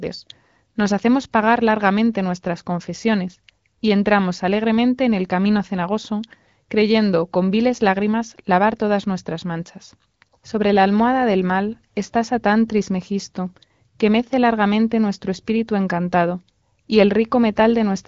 Nos hacemos pagar largamente nuestras confesiones, y entramos alegremente en el camino cenagoso, creyendo con viles lágrimas lavar todas nuestras manchas. Sobre la almohada del mal está Satán trismegisto, que mece largamente nuestro espíritu encantado, y el rico metal de nuestra